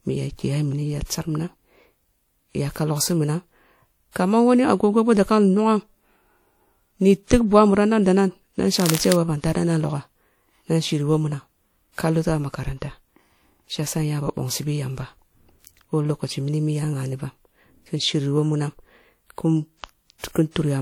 mi iya ka logsi minam kam wane agogo boh daka nlogham ni tig bogha muram nan danan na shagli chewa ban tare nan logha nan shiryi who munam ka lutah makaranta shi yasa nga ba bongsi bi yamba ko lokachi mini mi ya ngha ni bam kin shiryi wooh munam ka kya